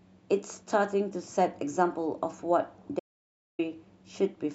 it's starting to set example of what the industry should be